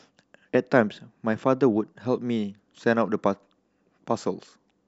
at times my father would help me send out the parcels